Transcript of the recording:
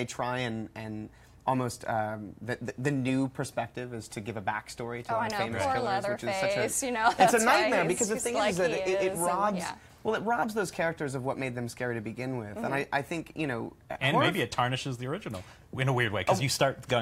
try and and almost um, the, the, the new perspective is to give a backstory to oh, our famous Poor killers, which is such a you know, it's a nightmare because the thing like is that it, it, it robs. And, yeah well, it robs those characters of what made them scary to begin with, mm -hmm. and mm-hmm. I, I think you know. And maybe it tarnishes the original in a weird way because oh. you start going,